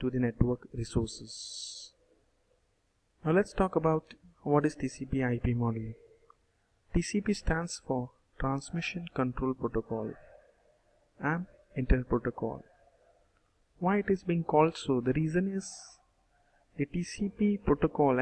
to the network resources. Now let's talk about what is TCP IP model? TCP stands for Transmission Control Protocol and Internet Protocol. Why it is being called so? The reason is a TCP protocol